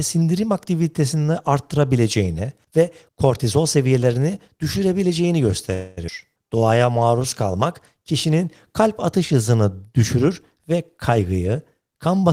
sindirim aktivitesini arttırabileceğini ve kortizol seviyelerini düşürebileceğini gösteriyor. Doğaya maruz kalmak kişinin kalp atış hızını düşürür ve kaygıyı, kan